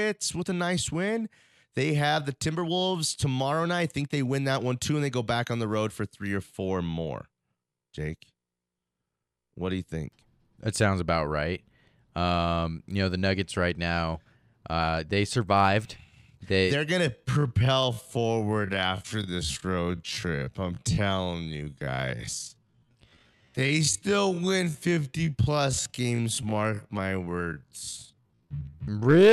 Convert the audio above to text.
with a nice win. They have the Timberwolves tomorrow night. I think they win that one too, and they go back on the road for three or four more. Jake, what do you think? That sounds about right. Um, you know, the Nuggets right now, uh, they survived. They they're gonna propel forward after this road trip. I'm telling you guys, they still win 50 plus games. Mark my words.